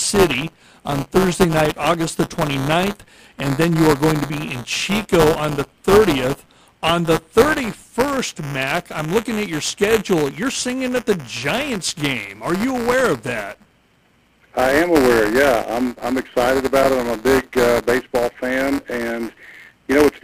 City on Thursday night, August the 29th, and then you are going to be in Chico on the 30th. On the 31st, Mac, I'm looking at your schedule. You're singing at the Giants game. Are you aware of that? I am aware. Yeah, I'm I'm excited about it. I'm a big uh, baseball fan, and you know what's